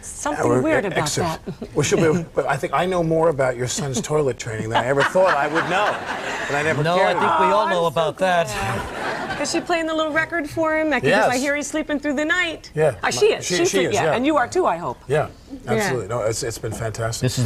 Something weird about that. well, should be, but I think I know more about your son's toilet training than I ever thought I would know. And I never No, cared. I think we all know oh, about so that. Is she playing the little record for him? Because yes. I hear he's sleeping through the night. Yeah. Uh, she is. She, She's she is, yeah. yeah. And you are too, I hope. Yeah, absolutely. Yeah. No, it's, it's been fantastic. This is